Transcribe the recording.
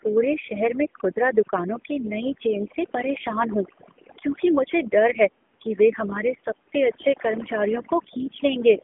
पूरे शहर में खुदरा दुकानों की नई चेन से परेशान हूँ, क्योंकि मुझे डर है कि वे हमारे सबसे अच्छे कर्मचारियों को खींच लेंगे।